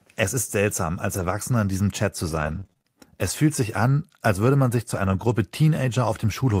Es ist seltsam, als Erwachsener in diesem Chat zu sein. Es fühlt sich an, als würde man sich zu einer Gruppe Teenager auf dem Schulhof